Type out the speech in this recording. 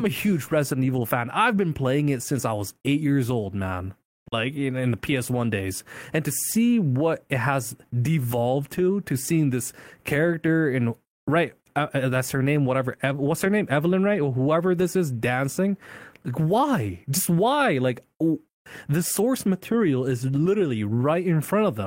a huge Resident Evil fan. I've been playing it since I was eight years old, man. Like in, in the PS1 days, and to see what it has devolved to, to seeing this character and right, uh, uh, that's her name, whatever. Ev- what's her name? Evelyn, right? Or whoever this is dancing. Like, why? Just why? Like, oh, the source material is literally right in front of